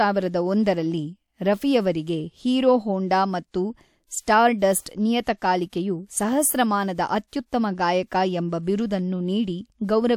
ಸಾವಿರದ ಒಂದರಲ್ಲಿ, ರಫಿಯವರಿಗೆ ಹೀರೋ ಹೋಂಡಾ ಮತ್ತು ಸ್ಟಾರ್ಡಸ್ಟ್ ನಿಯತಕಾಲಿಕೆಯು 'ಸಹಸ್ರಮಾನದ ಅತ್ಯುತ್ತಮ ಗಾಯಕ' ಎಂಬ ಬಿರುದನ್ನು ನೀಡಿ